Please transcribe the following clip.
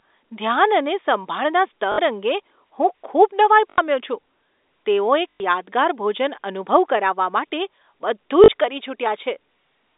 ધ્યાન અને સંભાળના સ્તર અંગે હું ખૂબ નવાઈ પામ્યો છું, તેઓ એક યાદગાર ભોજન અનુભવ કરાવવા માટે બધું જ કરી છૂટ્યા છે.